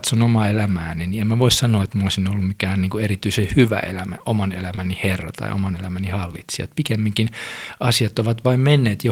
katson omaa elämääni, niin en mä voi sanoa, että mä olisin ollut mikään niin kuin erityisen hyvä elämä, oman elämäni herra tai oman elämäni hallitsija. Pikemminkin asiat ovat vain menneet